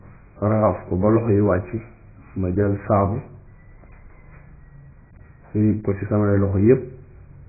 raxas ko ba loxo yi wàcc, ma jël saabu yuub ko ci samay loxo yépp,